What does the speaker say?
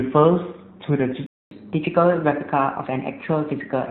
refers to the digital replica of an actual physical